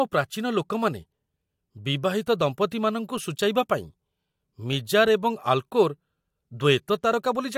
ପ୍ରାଚୀନ ଲୋକମାନେ ବିବାହିତ ଦମ୍ପତିମାନଙ୍କୁ ସୂଚାଇବା ପାଇଁ ମିଜାର୍ ଏବଂ ଆଲ୍‌କୋର୍ ଦ୍ୱୈତ ତାରକା ବୋଲି